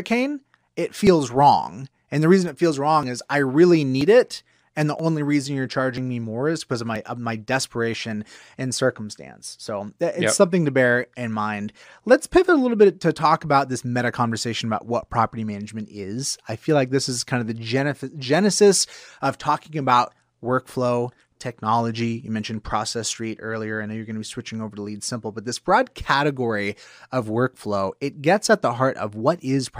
hurricane, it feels wrong. And the reason it feels wrong is I really need it and the only reason you're charging me more is because of my of my desperation and circumstance. So it's yep. something to bear in mind. Let's pivot a little bit to talk about this meta conversation about what property management is. I feel like this is kind of the genesis of talking about workflow technology. You mentioned Process Street earlier. I know you're going to be switching over to LeadSimple, but this broad category of workflow, it gets at the heart of what is